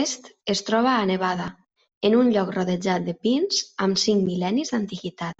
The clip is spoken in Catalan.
es troba a Nevada, en un lloc rodejat de pins amb cinc mil·lennis d'antiguitat.